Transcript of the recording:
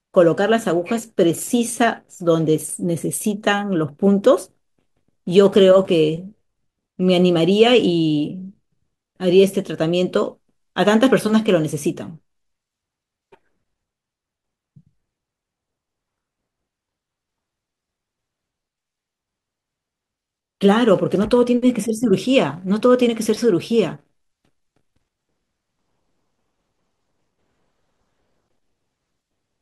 colocar las agujas precisas donde s- necesitan los puntos, yo creo que me animaría y haría este tratamiento a tantas personas que lo necesitan. Claro, porque no todo tiene que ser cirugía, no todo tiene que ser cirugía.